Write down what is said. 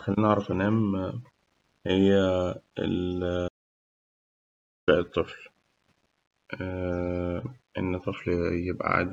تخليني أعرف أنام هي ال بكاء الطفل، إن طفل يبقى قاعد